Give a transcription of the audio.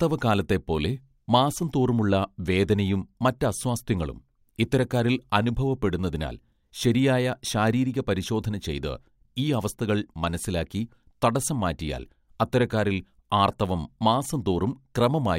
ആർത്തവകാലത്തെപ്പോലെ മാസം തോറുമുള്ള വേദനയും മറ്റസ്വാസ്ഥ്യങ്ങളും ഇത്തരക്കാരിൽ അനുഭവപ്പെടുന്നതിനാൽ ശരിയായ ശാരീരിക പരിശോധന ചെയ്ത് ഈ അവസ്ഥകൾ മനസ്സിലാക്കി തടസ്സം മാറ്റിയാൽ അത്തരക്കാരിൽ ആർത്തവം മാസം തോറും ക്രമമായുണ്ടാകും